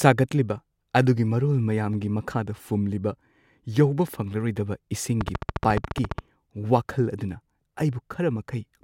ꯁꯥꯒꯠꯂꯤꯕ ꯑꯗꯨꯒꯤ ꯃꯔꯣꯜ ꯃꯌꯥꯝꯒꯤ ꯃꯈꯥꯗ ꯐꯨꯝꯂꯤꯕ ꯌꯧꯕ ꯐꯪꯂꯔꯣꯢꯗꯕ ꯏꯁꯤꯡꯒꯤ ꯄꯥꯢꯞꯀꯤ ꯋꯥꯈꯜ ꯑꯗꯨꯅ ꯑꯩꯕꯨ ꯈꯔ ꯃꯈꯩ